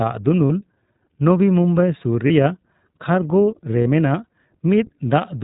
ᱫᱟᱜᱫᱩᱱᱩᱞ ᱱᱚᱵᱤ ᱢᱩᱢᱵᱟᱭ ᱥᱩᱨ ᱨᱮᱭᱟᱜ ᱠᱷᱟᱨᱜᱷᱚ ᱨᱮ ᱢᱮᱱᱟᱜ ᱢᱤᱫ ᱫᱟᱜ